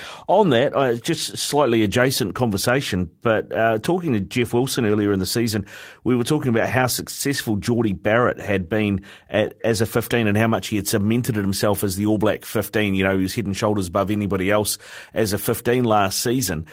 on that, uh, just slightly adjacent conversation, but uh, talking to Jeff Wilson earlier in the season, we were talking about how successful Jordie Barrett had been at, as a 15 and how much he had cemented himself as the All Black 15. You know, he was head and shoulders above anybody else as a 15 last season.